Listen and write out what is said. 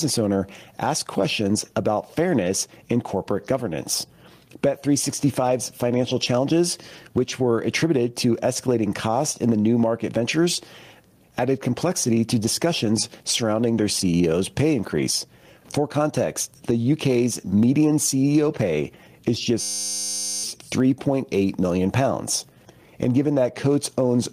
business owner, ask questions about fairness in corporate governance. Bet365's financial challenges, which were attributed to escalating costs in the new market ventures, added complexity to discussions surrounding their CEO's pay increase. For context, the UK's median CEO pay is just 3.8 million pounds. And given that Coates owns over